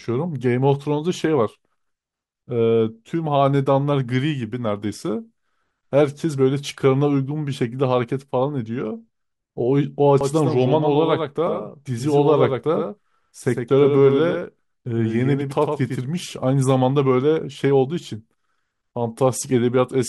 çalışıyorum. Game of Thrones'da şey var. Ee, tüm hanedanlar gri gibi neredeyse. Herkes böyle çıkarına uygun bir şekilde hareket falan ediyor. O, o açıdan roman olarak da dizi olarak da sektöre böyle e, yeni bir tat getirmiş. Aynı zamanda böyle şey olduğu için fantastik edebiyat